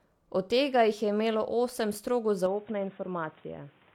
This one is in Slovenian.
Od tega jih je imelo osem strogo zaupne informacije.